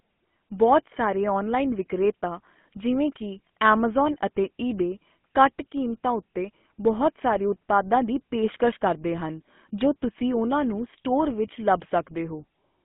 ਬਹੁਤ ਸਾਰੇ ਔਨਲਾਈਨ ਵਿਕਰੇਤਾ, ਜਿਵੇਂ ਕਿ ਐਮਾਜ਼ਾਨ ਅਤੇ ਈਬੇ, ਘੱਟ ਕੀਮਤਾਂ ਉੱਤੇ ਬਹੁਤ ਸਾਰੇ ਉਤਪਾਦਾਂ ਦੀ ਪੇਸ਼ਕਸ਼ ਕਰਦੇ ਹਨ ਜੋ ਤੁਸੀਂ ਉਹਨਾਂ ਨੂੰ ਸਟੋਰ ਵਿੱਚ ਲੱਭ ਸਕਦੇ ਹੋ।